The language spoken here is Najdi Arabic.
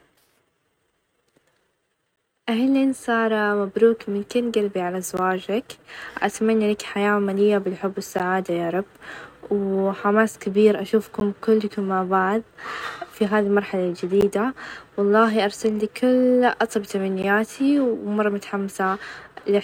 أهلين سارة مبروك من كل قلبي على زواجك أتمنى لك حياة مليئة بالحب، والسعادة يا رب، وحماس كبير أشوفكم كلكم مع بعض في هذي المرحلة الجديدة، والله أرسلك إلا أطيب تمنياتي ومرة متحمسة